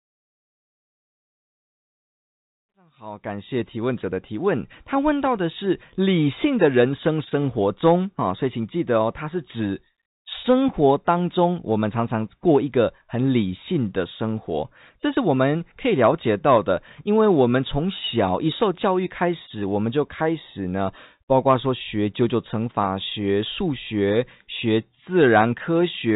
的存在呢？好，这问题问得非常好，感谢提问者的提问。他问到的是理性的人生生活中啊，所以请记得哦，它是指生活当中我们常常过一个很理性的生活，这是我们可以了解到的，因为我们从小一受教育开始，我们就开始呢。包括说学九九乘法、学数学、学自然科学，